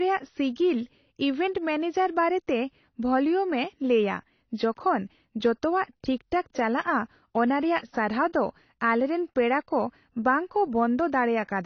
ᱨᱮᱭᱟᱜ ᱥᱤᱜᱤᱞ event manager ᱵᱟᱨᱮᱛᱮ ᱵᱷᱚᱞᱤᱭᱩᱢ ᱮ ᱞᱟᱹᱭᱟ ᱡᱚᱠᱷᱚᱱ ᱡᱚᱛᱚᱣᱟᱜ ᱴᱷᱤᱠᱴᱷᱟᱠ ᱪᱟᱞᱟᱜᱼᱟ ᱚᱱᱟ ᱨᱮᱭᱟᱜ ᱥᱟᱨᱦᱟᱣ ᱫᱚ ᱟᱞᱮᱨᱮᱱ ᱯᱮᱲᱟ ᱠᱚ ᱵᱟᱝᱠᱚ ᱵᱚᱱᱫᱚ ᱫᱟᱲᱮ ᱟᱠᱟᱫᱟ